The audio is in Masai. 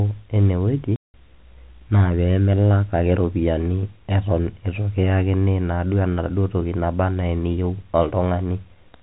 ene wueji, naa pee milak ake iropiani eton ekiyakini Ina anaa enaduo toki nabaa ana niyou oltung'ani.